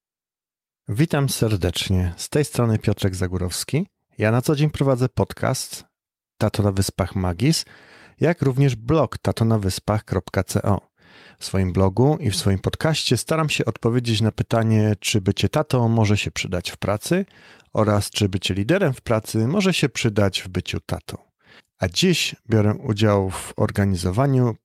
Witam serdecznie. Z tej strony Piotrek Zagórowski. Ja na co dzień prowadzę podcast Tato na Wyspach Magis, jak również blog tatonawyspach.co. W swoim blogu i w swoim podcaście staram się odpowiedzieć na pytanie, czy bycie tatą może się przydać w pracy oraz czy bycie liderem w pracy może się przydać w byciu tatą. A dziś biorę udział w organizowaniu